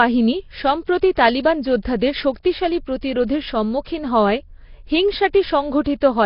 বাহিনী সম্প্রতি তালিবান যোদ্ধাদের শক্তিশালী প্রতিরোধের সম্মুখীন হওয়ায় হিংসাটি সংঘটিত